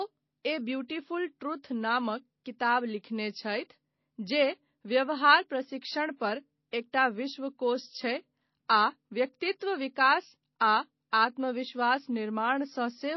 ए beautiful truth नामक किताब लिखने छथि जे 'व्यवहार प्रशिक्षणपर एकटा विश्वकोश छै आ व्यक्तित्व विकास आ आत्मविश्वास निर्माणसँ सेहो